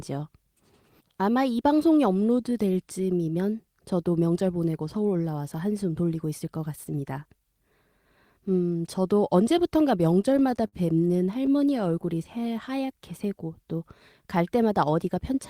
아마 이 방송이 업로드 될쯤이면 저도 명절 보내고 서울 올라와서 한숨 돌리고 있을 것 같습니다. 음, 저도 언제부턴가 명절마다 뵙는 할머니의 얼굴이 새 하얗게 새고 또 갈 때마다 어디가